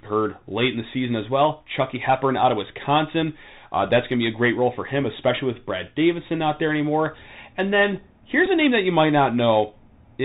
heard late in the season as well Chucky Hepburn out of Wisconsin. Uh, that's going to be a great role for him, especially with Brad Davison not there anymore. And then here's a name that you might not know